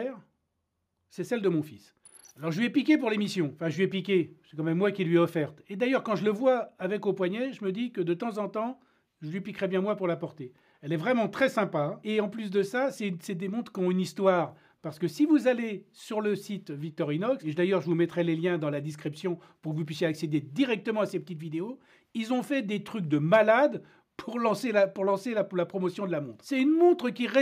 c'est celle de mon fils. Alors je lui ai piqué pour l'émission, enfin je lui ai piqué, c'est quand même moi qui lui ai offerte. Et d'ailleurs quand je le vois avec au poignet, je me dis que de temps en temps, je lui piquerai bien moi pour la porter. Elle est vraiment très sympa, et en plus de ça, c'est des montres qui ont une histoire. Parce que si vous allez sur le site Victorinox, et d'ailleurs je vous mettrai les liens dans la description pour que vous puissiez accéder directement à ces petites vidéos, ils ont fait des trucs de malade pour lancer la, pour lancer la promotion de la montre. C'est une montre qui